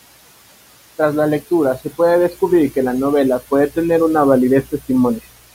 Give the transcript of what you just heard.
Tras la lectura se puede descubrir que la novela puede tener una validez testimonia.